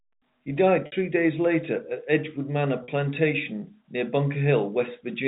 He died three days later at Edgewood Manor plantation near Bunker Hill, West